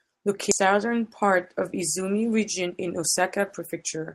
Located southern part of Izumi Region in Osaka Prefecture.